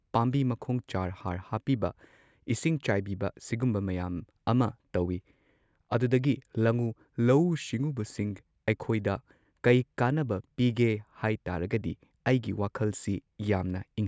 ꯄꯥꯝꯕꯤ ꯃꯈꯣꯡ ꯆꯥꯔ ꯍꯥꯔ ꯍꯥꯞꯄꯤꯕ ꯏꯁꯤꯡ ꯆꯥꯏꯕꯤꯕ ꯁꯤꯒꯨꯝꯕ ꯃꯌꯥꯝ ꯑꯃ ꯇꯧꯢ ꯑꯗꯨꯗꯒꯤ ꯂꯉꯨ ꯂꯧꯎ ꯁꯤꯉꯨꯕꯁꯤꯡ ꯑꯩꯈꯣꯢꯗ ꯀꯩ ꯀꯥꯟꯅꯕ ꯄꯤꯒꯦ ꯍꯥꯏ ꯇꯥꯔꯒꯗꯤ ꯑꯩꯒꯤ ꯋꯥꯈꯜꯁꯤ ꯌꯥꯝꯅ